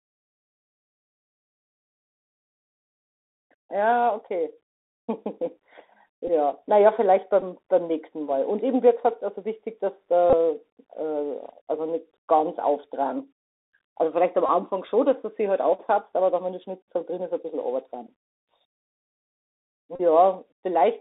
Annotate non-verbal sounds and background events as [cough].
Ja, okay. [laughs] Ja, naja, vielleicht beim, beim nächsten Mal. Und eben, wie gesagt, also wichtig, dass da, äh, also nicht ganz auftragen. Also vielleicht am Anfang schon, dass das sich halt aufhatzt, aber dann, wenn der Schnitzel drin ist, ein bisschen runtertragen. Ja, vielleicht,